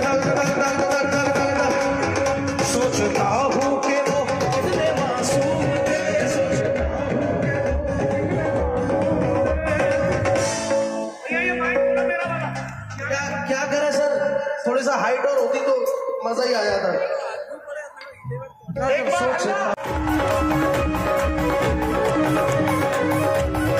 all sorts